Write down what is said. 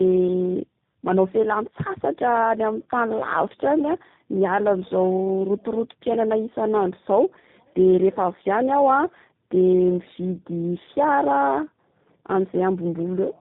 manao fialatsasatra any amin'ny tany lavitra any miala amin'izao rotorotom-piainana isan'andro zao de refa avy any aho anh de mividy fiara amin'izay ambim-bola eo.